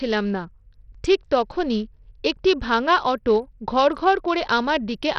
না, ঠিক তখনই একটি ভাঙা অটো ঘড়ঘড় করে আমার দিকে